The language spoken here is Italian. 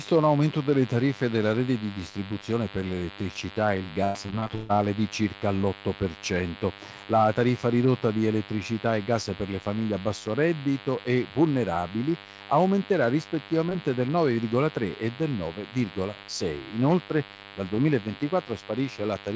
un aumento delle tariffe della rete di distribuzione per l'elettricità e il gas naturale di circa l'8%. La tariffa ridotta di elettricità e gas per le famiglie a basso reddito e vulnerabili aumenterà rispettivamente del 9,3 e del 9,6. Inoltre, dal 2024 sparisce la